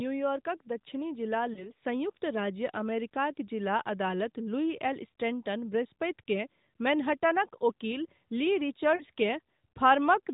न्यूयॉर्कक दक्षिणी जिला लेल संयुक्त राज्य अमेरिकाक जिला अदालत लुई एल स्टेनटन बृहस्पतिकेँ मैनहट्टनक ओकील ली रिचर्ड्सकेँ फर्मक